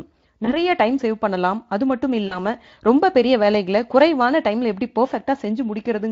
நிறைய time save பண்ணலாம் அது மட்டும் இல்லாமல் ரொம்ப பெரிய வேலைகளை குறைவான டைமில் எப்படி பர்ஃபெக்டாக செஞ்சு முடிக்கிறதுங்கிறதையும்